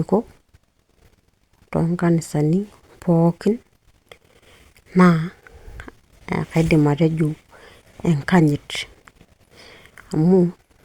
ilarikok toonkanisani pookin naa kaidim atejo enkanyit amu